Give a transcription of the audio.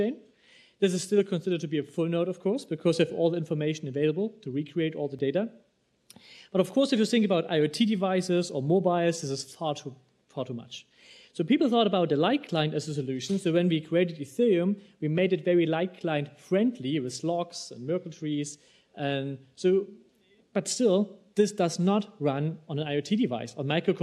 This is still considered to be a full node, of course, because you have all the information available to recreate all the data. But of course, if you think about IoT devices or mobiles, this is far too far too much. So people thought about the light client as a solution. So when we created Ethereum, we made it very light client friendly with logs and Merkle trees. And so, but still, this does not run on an IoT device, a